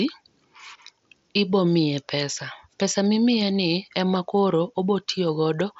ibiro miye pesa ,pesa mi imiye ni ema koro obo tiyo godo